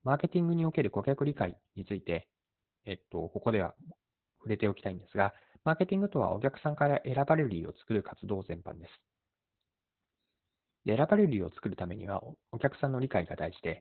マーケティングにおける顧客理解について、えっと、ここでは触れておきたいんですが、マーケティングとはお客さんから選ばれる理由を作る活動全般です。で選ばれる理由を作るためにはお客さんの理解が大事で、